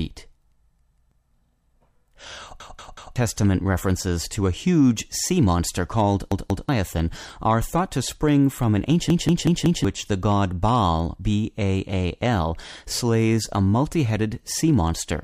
feet. Old Testament references to a huge sea monster called Leviathan are thought to spring from an ancient myth in which the god Baal, B A A L, slays a multi headed sea monster.